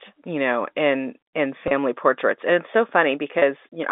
you know, in in family portraits. And it's so funny because, you know, I'm